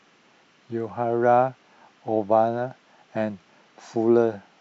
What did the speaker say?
Yahaira and Fuller